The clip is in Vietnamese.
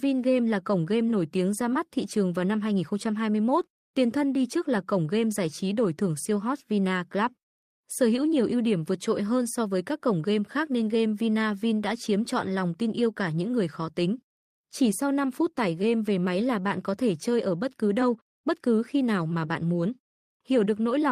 Game là cổng game nổi tiếng ra mắt thị trường vào năm 2021, tiền thân đi trước là cổng game giải trí đổi thưởng siêu hot Vina Club. Sở hữu nhiều ưu điểm vượt trội hơn so với các cổng game khác nên game VinaVin đã chiếm trọn lòng tin yêu cả những người khó tính. Chỉ sau 5 phút tải game về máy là bạn có thể chơi ở bất cứ đâu, bất cứ khi nào mà bạn muốn. Hiểu được nỗi lòng